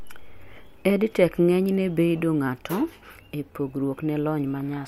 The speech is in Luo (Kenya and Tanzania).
EdTech ng'eny ne bedo ng'ato e pogruok ne lony